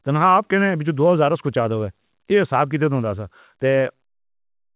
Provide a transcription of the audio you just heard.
تنہا آپ کہنا وی تو ذرا سوچو اے۔ ایہ صاحب دی طاقت اے